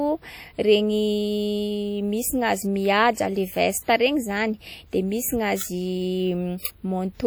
regny misy gnazy mihaja le veste regny zany. De misy gnazy manteau